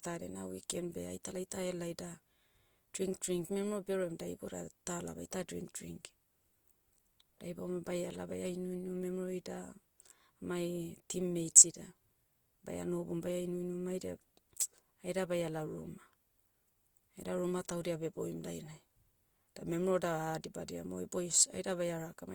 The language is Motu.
satade na weekend beh aitala aita helai da, drink drink memero beuram da iboda, tala baita drink drink. Da ibomai baiala baia inuinu memero ida, amai, team mates ida. Baia nohoboum baia inuinum haidia, aida baiala ruma. Haida ruma tudia beboim dainai. Da memero da ahadibadiam oi boys, aida baia rakam